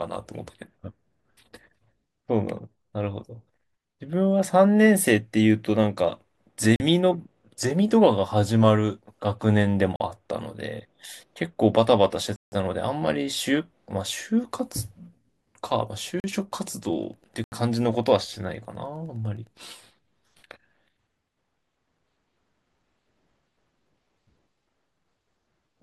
かなと思ったけど。そうなの。なるほど。自分は3年生っていうとなんか、ゼミの、ゼミとかが始まる学年でもあったので、結構バタバタしてたので、あんまり就、まあ就活か、まあ、就職活動って感じのことはしてないかな、あんまり。